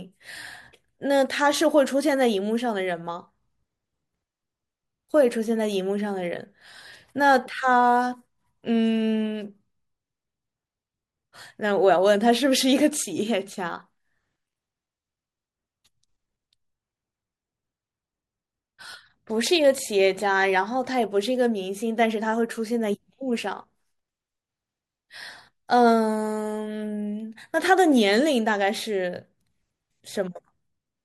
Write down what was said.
那他是会出现在荧幕上的人吗？会出现在荧幕上的人，那他，嗯，那我要问他是不是一个企业家？不是一个企业家，然后他也不是一个明星，但是他会出现在荧幕上。嗯，那他的年龄大概是什么？